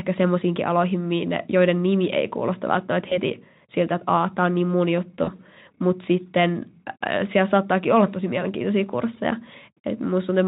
ehkä semmoisiinkin aloihin, joiden nimi ei kuulosta välttämättä heti siltä, että aah, tämä on niin mun juttu. Mutta sitten äh, siellä saattaakin olla tosi mielenkiintoisia kursseja. Et musta tuntuu, mä